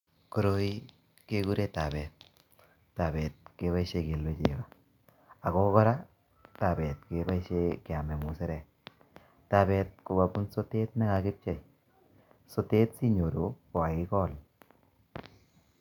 Koroi kekure tabet. Tabet keboisie kelue chego. Ako kora, tabet keboisie keame musarek. Tabet ko kabun sotet ne kakipchei. Sotet sinyoru, kokakikol.